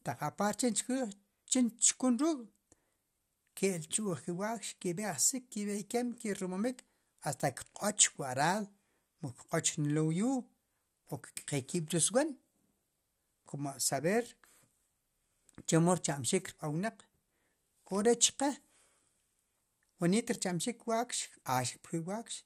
taq apart chin tchkun ruk' ke'l tx'uj ki wakx ki' b'ek ajsik ki' b'ek ikem ki' rumumik hasta kq'och wu arad mu kq'och nelo' wu yuug mu kk'qeel kib' chi swon como a saber chemo rcha'mxik kirb'an wnaq k'o re chqe wonit rchamxik wakx kq'aax prwi' wakx